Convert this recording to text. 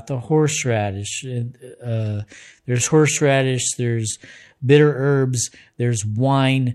the horseradish. Uh, there's horseradish, there's bitter herbs, there's wine,